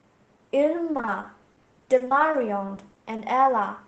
Ilma Demarion and Ella